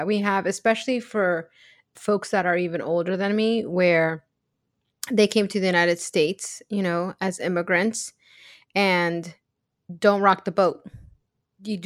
we have, especially for folks that are even older than me where they came to the United States, you know, as immigrants and don't rock the boat. You do